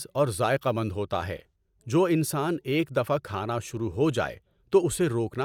اور ذائقہ مند ہوتا ہے۔ جو انسان ایک دفعہ کھانا شروع ہو جائے تو اسے روکنا